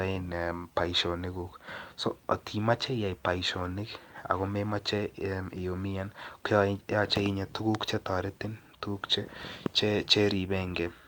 yoen boisionikuk angot imoche iyai boisionik ago memoche iumian koyoche itinye tuguk Che toreten ge tuguk Che riben ge